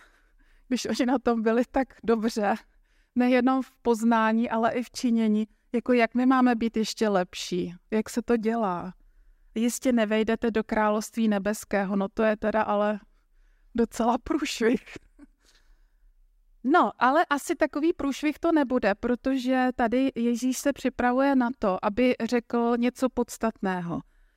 když oni na tom byli tak dobře, nejenom v poznání, ale i v činění, jako jak my máme být ještě lepší, jak se to dělá. Jistě nevejdete do království nebeského, no to je teda ale docela průšvih. No, ale asi takový průšvih to nebude, protože tady Ježíš se připravuje na to, aby řekl něco podstatného.